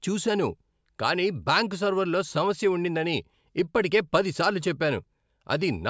చూసాను కానీ బ్యాంక్ సర్వర్లో సమస్య ఉండిందని ఇప్పటికే పదిసార్లు చెప్పాను. అది